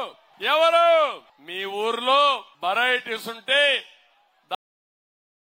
ఎవరు మీ ఊర్లో వెరైటీస్ ఉంటే